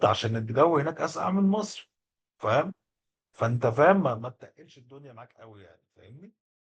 عشان الجو هناك اسقع من مصر فاهم فانت فاهم ما ما تقلش الدنيا معاك قوي يعني فاهمني